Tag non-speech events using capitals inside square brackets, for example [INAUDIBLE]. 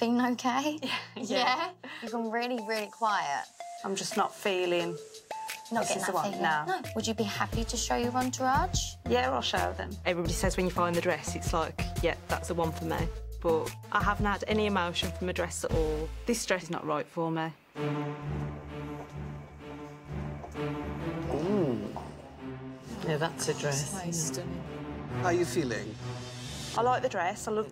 feeling okay? [LAUGHS] Yeah. yeah. You've been really, really quiet. I'm just not feeling. Not this getting that one No. no. Would you be happy to show your entourage? Yeah, I'll show them. Everybody says when you find the dress, it's like, yeah, that's the one for me. But I haven't had any emotion from a dress at all. This dress is not right for me. Ooh. Yeah, that's a dress. stunning. How are you feeling? I like the dress, I love